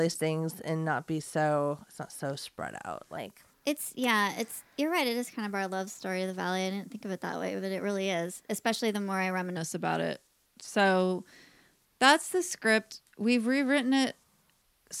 these things and not be so it's not so spread out like. It's yeah, it's you're right. It is kind of our love story of the valley. I didn't think of it that way, but it really is. Especially the more I reminisce about it. So that's the script. We've rewritten it